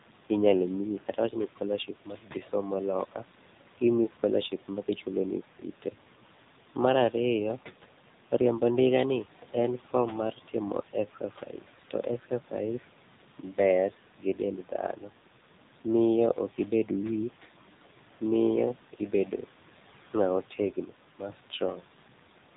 inyalo miyi awach ni scholarship kata mar dhi somo loka imiyi scholarship ma chulo ni fees tee .mar ariyo, riembo ndiga ni en form mar timo exercise to exercise ber gi dend dhano miyo okibed weak ibedo ng'a ma otegno ma strong